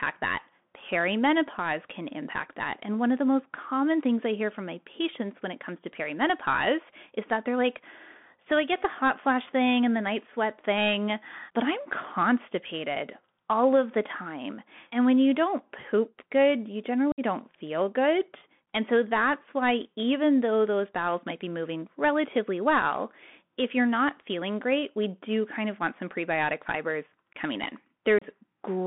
impact that. Perimenopause can impact that. And one of the most common things I hear from my patients when it comes to perimenopause is that they're like, so I get the hot flash thing and the night sweat thing, but I'm constipated all of the time. And when you don't poop good, you generally don't feel good. And so that's why, even though those bowels might be moving relatively well, if you're not feeling great, we do kind of want some prebiotic fibers coming in. There's